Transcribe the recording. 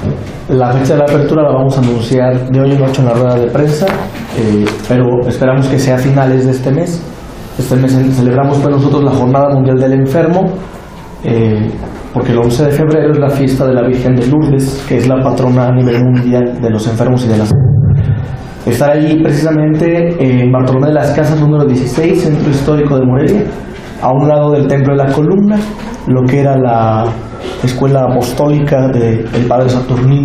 La fecha de la apertura la vamos a anunciar de hoy en noche en la rueda de prensa, eh, pero esperamos que sea a finales de este mes. Este mes celebramos para nosotros la Jornada Mundial del Enfermo, eh, porque el 11 de febrero es la fiesta de la Virgen de Lourdes, que es la patrona a nivel mundial de los enfermos y de las... Estar ahí precisamente en Bartolomé de las Casas número 16, Centro Histórico de Morelia, a un lado del Templo de la Columna, lo que era la escuela apostólica del padre Saturnino